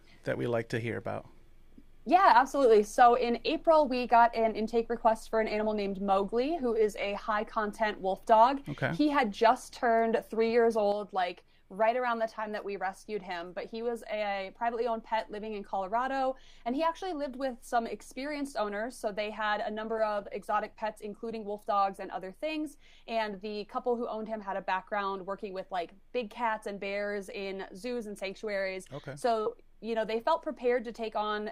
that we like to hear about. Yeah, absolutely. So in April, we got an intake request for an animal named Mowgli, who is a high content wolf dog. Okay. He had just turned three years old, like right around the time that we rescued him. But he was a privately owned pet living in Colorado, and he actually lived with some experienced owners. So they had a number of exotic pets, including wolf dogs and other things. And the couple who owned him had a background working with like big cats and bears in zoos and sanctuaries. Okay. So you know, they felt prepared to take on a